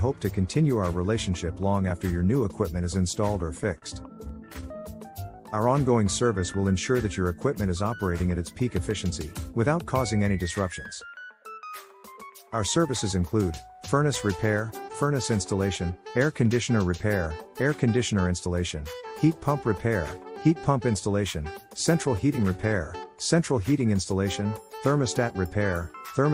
hope to continue our relationship long after your new equipment is installed or fixed. Our ongoing service will ensure that your equipment is operating at its peak efficiency, without causing any disruptions. Our services include furnace repair, furnace installation, air conditioner repair, air conditioner installation, heat pump repair, heat pump installation, central heating repair, central heating installation, thermostat repair,